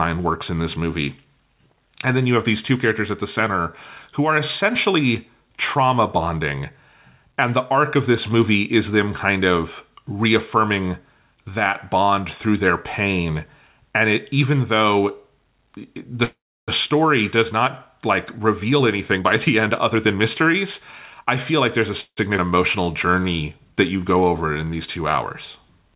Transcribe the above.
design works in this movie. And then you have these two characters at the center who are essentially trauma bonding. And the arc of this movie is them kind of reaffirming that bond through their pain. And it, even though the story does not like reveal anything by the end other than mysteries, I feel like there's a significant emotional journey that you go over in these two hours.